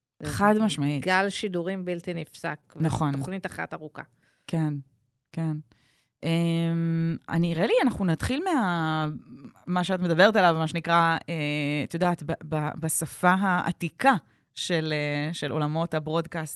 חד משמעית. גל שידורים בלתי נפסק. נכון. תוכנית אחת ארוכה. כן, כן. Um, אני, נראה לי, אנחנו נתחיל מה... מה שאת מדברת עליו, מה שנקרא, uh, את יודעת, ב- ב- בשפה העתיקה של, uh, של עולמות הברודקאסט,